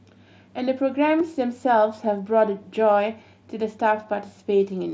and the programmes themselves have brought joy to the staff participating in